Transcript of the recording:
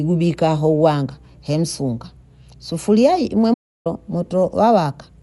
adigubika hao uwanga hemsunga, sufuria hi mwe moto, moto wa waka,